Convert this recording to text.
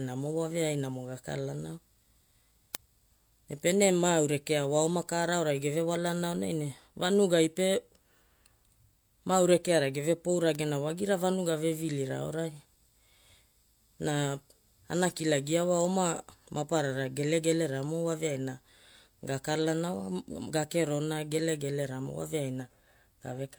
waveainamo gakalana. Pene ma aurekea waoma kaara aorai gevewalana aonai ne vanugai pe ma au rekeara geve pouragena wagira vanuga vevilira aorai. Na ana kilagia wa oma maparara gelegeleramo waveaina gakalanawa gakerona gelegeleramo waveaina gavekalana.